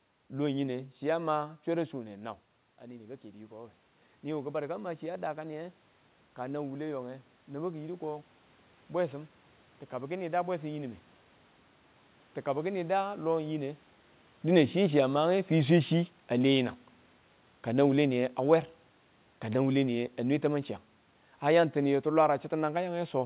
long yine, chiya ma swa̱r a chune nau ane ni wu ka kedi yiko we niwu ki badu ka ma chiya dakaniye kan nan wuleyonge nibu kiyi ko bwesim, tikabi ki da bwesim yine ti kabi kinide long yine dine chi chiya mage fiswe chi a le yinang, kanang wule niye a weer ka nang wule niye a nwe tamang chiyang, ayanf tiniyi ti lwarang chitu ying nang kange soo